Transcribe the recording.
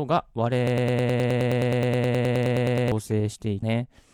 が割れ調整していね。